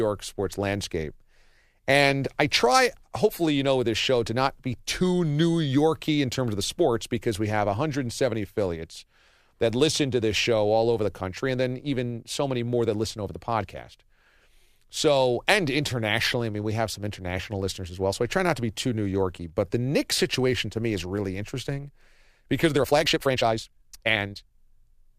York sports landscape. And I try, hopefully, you know, with this show to not be too New Yorky in terms of the sports because we have 170 affiliates that listen to this show all over the country, and then even so many more that listen over the podcast. So, and internationally, I mean, we have some international listeners as well. So I try not to be too New Yorky, but the Knicks situation to me is really interesting because they're a flagship franchise and